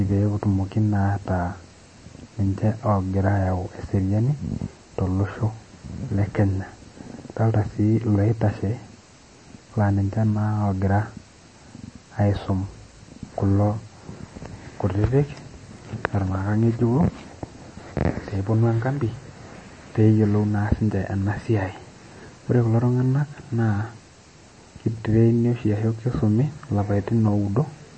petumoki naa ata ninche logira ayau eseriani too losho le Kenya. Adolita sii loitashe laa ninche naa ogira aisum kulo kutitik leton aa keing'ejiko pepuonu enkapi peyiolou naa sii ninche ena siai. Ore kulo tung'ana naa kiitraini oshi ashu kisumi ilapaitin oudo